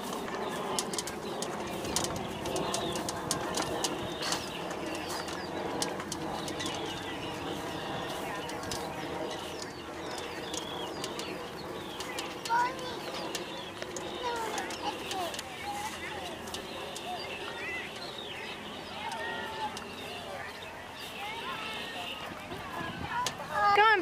going,